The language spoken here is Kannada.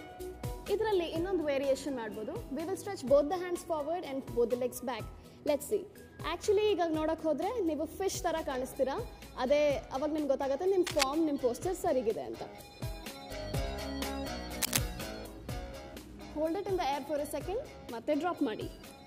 ಇದರಲ್ಲಿ ಇನ್ನೊಂದು ವೇರಿಯೇಷನ್ ಮಾಡ್ಬೋದು we will stretch both the hands forward and both the legs back let see actually ಈಗ ನೋಡೋಕ್ಕೆ ಹೋದರೆ ನೀವು ಫಿಶ್ ಥರ ಕಾಣಿಸ್ತೀರಾ ಅದೇ ಅವಾಗ ನಿಮ್ಗೆ ಗೊತ್ತಾಗುತ್ತೆ ನಿಮ್ಮ ಫಾರ್ಮ್ ನಿಮ್ಮ ಪೋಸ್ಟರ್ ಸರಿಗಿದೆ ಅಂತ hold it in the air for a second ಮತ್ತೆ ಡ್ರಾಪ್ ಮಾಡಿ